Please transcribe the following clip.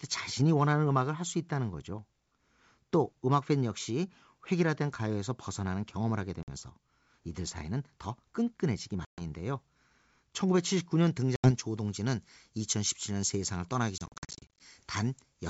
아티스트 자신이 원하는 음악을 할 수 있다는 거죠. 또 음악팬 역시 획일화된 가요에서 벗어나는 경험을 하게 되면서 이들 사이는 더 끈끈해지기 마련인데요. 1979년 등장한 조동진은 2017년 세상을 떠나기 전까지 단